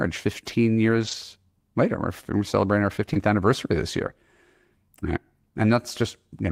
15 years later. We're, we're celebrating our 15th anniversary this year. Right. And that's just again,